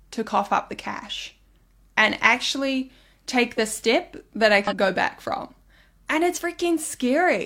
to cough up the cash and actually take the step that I go back from. And it's freaking scary.